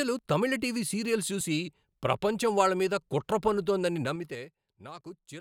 తమిళ TV serials చూసి, ప్రపంచం వాళ్ళ మీద కుట్ర పన్నుతోందని నమ్మితే నాకు